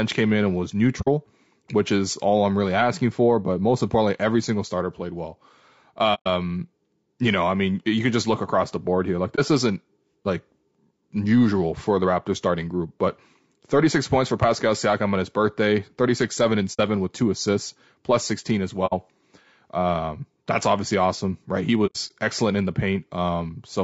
bench came in and was neutral, which is all I'm really asking for. But most importantly, every single starter played well. Um, you know, I mean, you could just look across the board here. Like this isn't like usual for the Raptors starting group. But 36 points for Pascal Siakam on his birthday, 36, 7, and 7 with two assists, plus 16 as well. Um, that's obviously awesome, right? He was excellent in the paint. Um, so